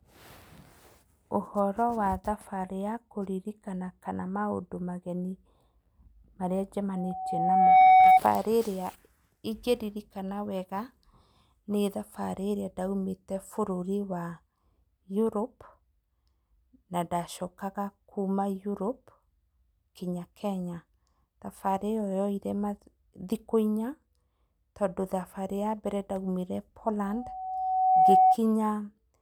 Ũhoro wa thabarĩ ya kũririkana kana maũndũ mageni marĩa njemanĩtie namo, thabarĩ ĩrĩa ingĩririkana wega, nĩ thabarĩ ĩrĩa ndaimĩte bũrũri wa Europe, na ndacokaga kuuma Europe, nginya Kenya, thabarĩ ĩyo yoire ma thikũ inya, tondũ thabarĩ ya mbere ndaimire Poland, ngĩkinya